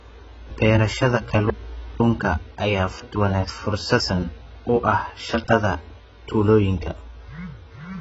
Beerashada kalluunka ayaa fursad wanaagsan u ah shaqada tuulooyinka.